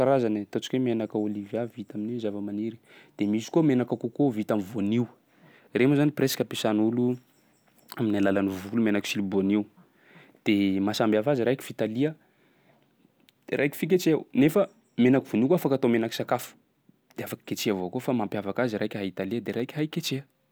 karazany e, ataontsika hoe menaka oliva vita amin'ny zava-maniry, de misy koa menaka coco vita am'voanio. Regny moa zany presque ampiasan'olo amin'ny alalan'ny volo, menaky sili-boanio, de mahasamby hafa azy: raiky fitalia, de raiky fiketreha, nefa menaky voanio koa afaky atao menaky sakafo de afaky iketreha avao koa fa mampiavaka azy raika hay italia de raika hay iketreha.